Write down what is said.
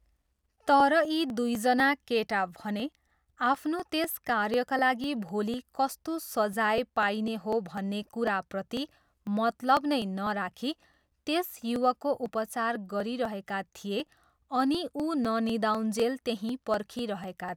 तर यी दुईजना केटा भने आफ्नो त्यस कार्यका लागि भोलि कस्तो सजाय पाइने हो भन्ने कुराप्रति मतलब नै नराखी त्यस युवकको उपचार गरिरहेका थिए अनि ऊ ननिदाउन्जेल त्यहीँ पर्खिरहेका